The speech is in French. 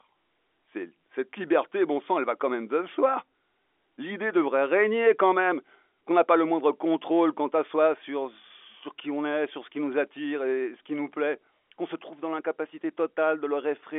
Cette liberté, bon sang, elle va quand même de soi. L'idée devrait régner quand même, qu'on n'a pas le moindre contrôle quant à soi sur, qui on est, sur ce qui nous attire et ce qui nous plaît, qu'on se trouve dans l'incapacité totale de le réfréner